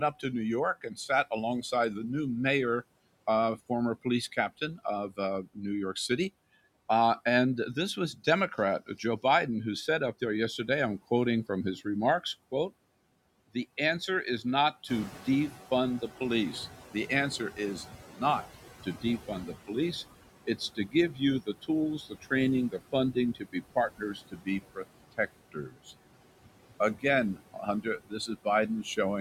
up to New York and sat alongside the new mayor, uh, former police captain of uh, New York City. Uh, and this was Democrat Joe Biden who said up there yesterday, I'm quoting from his remarks, quote, the answer is not to defund the police. The answer is not to defund the police. It's to give you the tools, the training, the funding to be partners, to be protectors. Again, under this is Biden showing